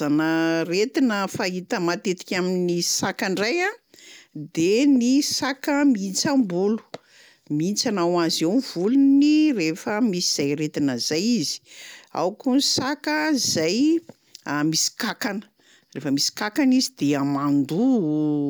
aretina fahita matetika amin'ny saka ndray a de ny saka mihintsam-bolo, mihintsana ho azy eo ny volony rehefa misy zay aretina zay izy; ao koa ny saka zay misy kankana, rehefa misy kankana izy de mandoa o